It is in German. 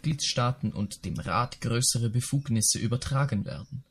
Mitgliedstaaten und dem Rat größere Befugnisse übertragen werden.